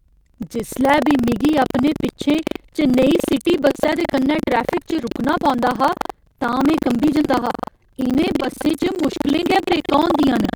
जिसलै बी मिगी अपने पिच्छें चेन्नई सिटी बस्सै दे कन्नै ट्रैफिक च रुकना पौंदा हा तां में कंबी जंदा हा। इ'नें बस्सें च मुश्कलें गै ब्रेकां होंदियां न।